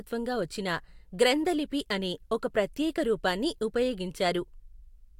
వారసత్వంగా వచ్చిన గ్రంథ లిపి అనే, ఒక ప్రత్యేక రూపాన్ని ఉపయోగించారు.